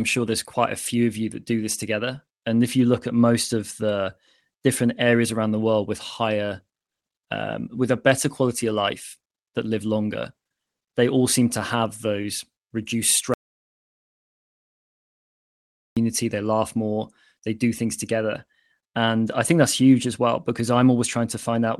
sure there's quite a few of you that do this together. And if you look at most of the different areas around the world with higher, um, with a better quality of life that live longer, they all seem to have those reduced stress community, they laugh more, they do things together. And I think that's huge as well because I'm always trying to find out